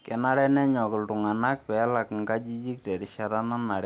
Kenare nenyok iltung'anak pee elak nkajijik terishata nanare.